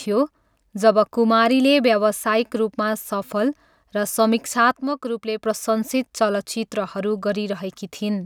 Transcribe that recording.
थियो जब कुमारीले व्यवसायिक रूपमा सफल र समीक्षात्मक रूपले प्रशंसित चलचित्रहरू गरिरहेकी थिइन्।